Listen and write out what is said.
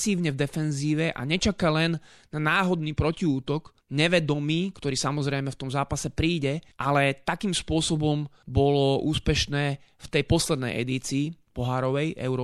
pasívne v defenzíve a nečaká len na náhodný protiútok, nevedomý, ktorý samozrejme v tom zápase príde, ale takým spôsobom bolo úspešné v tej poslednej edícii pohárovej,